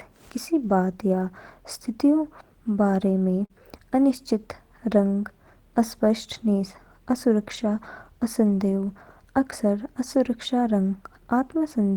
किसी बात या स्थितिऊ बारे में अनिश्चित रंग अस्पष्ट निज। असुरक्षा संदेहऊ अक्सर असुरक्षा रंग आत्म